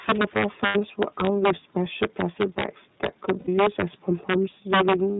Singapore fans were armed with special plastic bags that could used as pom poms during